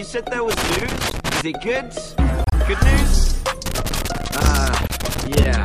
said there was news? Is it good? Good news? Uh, yeah,